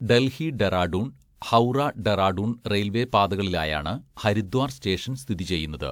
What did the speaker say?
Delhi-Dehradun, ഹൗറ-ഡെറാഡൂൺ railway പാതകളിലായാണ് Haridwar station സ്ഥിതി ചെയ്യുന്നത്.